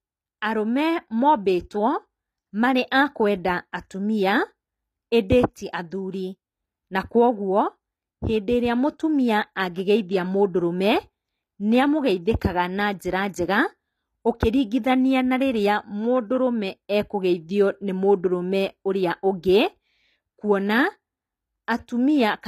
arũme mobĩtwo marĩ a kwenda atumia, ĩndĩ ti athuri, na kũguo hĩndĩ ĩrĩa mũtumia angĩgeithia mũndũrũme, nĩ amũgeithĩkaga na njĩra njega, ũkĩringithania na rĩrĩa mũndũrũme akũgeithio nĩ mũndũrũme ũrĩa ũngĩ. Kuona atumia